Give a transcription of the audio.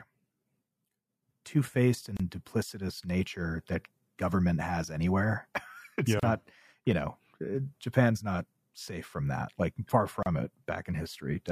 two-faced and duplicitous nature that government has anywhere it's yeah. not you know uh, japan's not safe from that. Like far from it back in history,